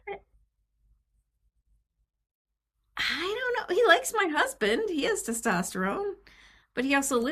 I don't know. He likes my husband. He has testosterone, but he also